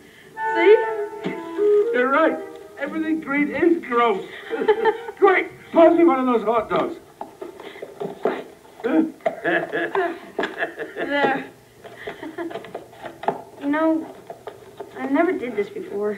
See? You're right. Everything green is gross. Great. Pass me one of those hot dogs. there. you know, I never did this before.